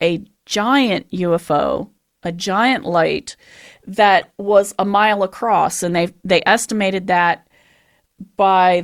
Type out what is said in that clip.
a giant UFO, a giant light that was a mile across. And they, they estimated that by